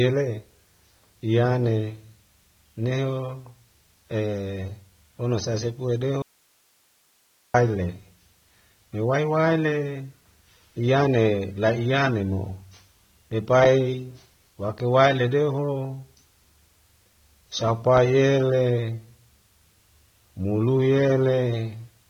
Yele yane neu e hono saesepue deho waile mewai waile yane la'iyane mu lepai wake waki leideho sapai yele mule yele